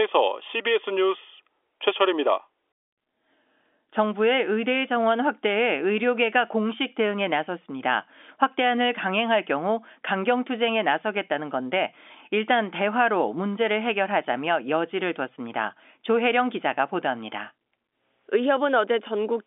워싱턴에서 CBS 뉴스 최철입니다. 정부의 의대 정원 확대에 의료계가 공식 대응에 나섰습니다. 확대안을 강행할 경우 강경투쟁에 나서겠다는 건데 일단 대화로 문제를 해결하자며 여지를 뒀습니다. 조혜령 기자가 보도합니다. 의협은 어제 전국